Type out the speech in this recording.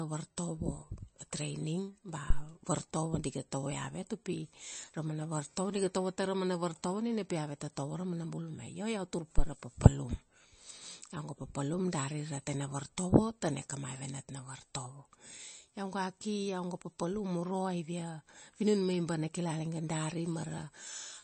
vartovo. A training, ba a vartovo di ga tovo iavet upi, ra mana vartovo diga tovo tar ra mana vartovo nina pi aveta tovo ra mana bul me. Io iau tur pa ra papalu. Iau ga papalum dari ra tena vartovo, tane kamave natna vartovo. Iau ga ki, iau ga papalum uro aivia, vinun maiba na kilala. Iga dari mara